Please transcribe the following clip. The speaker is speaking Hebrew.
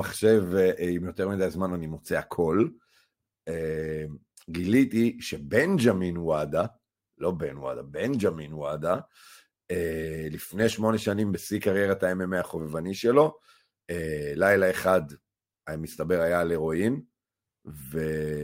מחשב אה, עם יותר מדי זמן אני מוצא הכל, אה, גיליתי שבנג'מין וואדה, לא בן וואדה, בנג'מין וואדה, לפני שמונה שנים בשיא קריירת ה-MMA החובבני שלו, לילה אחד, מסתבר, היה על הירואין, וחטף